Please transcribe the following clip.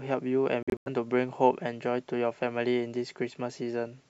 help you and we want to bring hope and joy to your family in this Christmas season